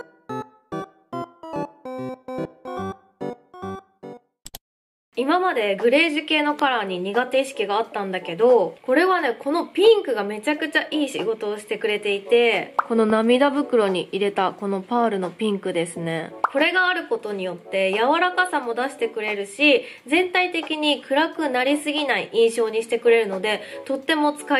今までグレージュ系のカラーに苦手意識があったんだけど、これはね、このピンクがめちゃくちゃいい仕事をしてくれていて、この涙袋に入れたこのパールのピンクですね。これがあることによって柔らかさも出してくれるし、全体的に暗くなりすぎない印象にしてくれるので、とっても使